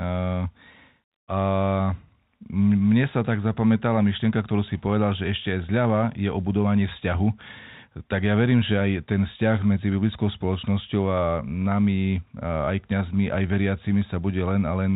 A, a mne sa tak zapamätala myšlienka, ktorú si povedal, že ešte aj zľava je obudovanie vzťahu tak ja verím, že aj ten vzťah medzi biblickou spoločnosťou a nami, a aj kňazmi, aj veriacimi sa bude len a len